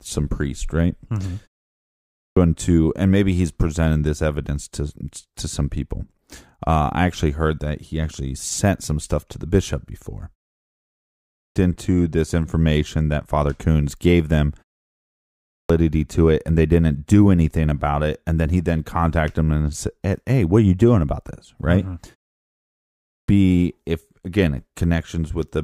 some priest, right? Mm-hmm. going to, and maybe he's presented this evidence to to some people. Uh, I actually heard that he actually sent some stuff to the bishop before. into this information that Father Kunz gave them, validity to it, and they didn't do anything about it. And then he then contacted them and said, "Hey, what are you doing about this?" Right. Mm-hmm. be if again connections with the